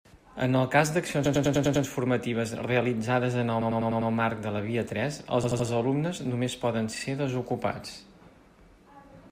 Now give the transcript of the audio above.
En el cas d'accions formatives realitzades en el marc de la Via tres, els alumnes només poden ser desocupats.